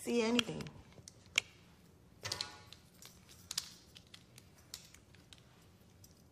see anything.